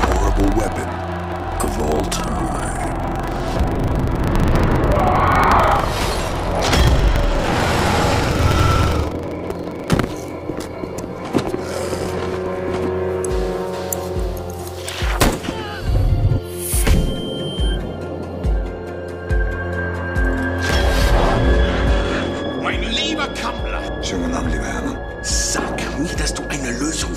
horrible weapon of all time. eine Lösung